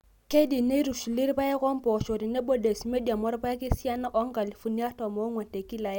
keidimi neitushuli irpaek imoosho tenebo desmodium orpaek esiana e inkalifuni artam oong'uan te kila